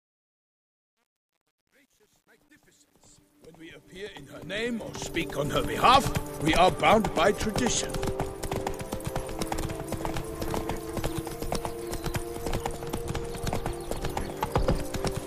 errant, in the service of her gracious magnificence. When we appear in her name or speak on her behalf, we are bound by tradition.